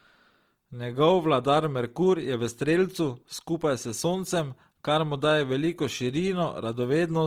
Njegov vladar Merkur je v strelcu, skupaj s Soncem, kar mu daje veliko širino, radovednost,